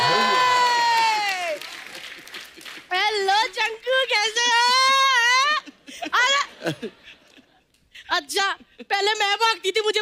hello Chunku कैसे हो अच्छा पहले मैं भागती थी मुझे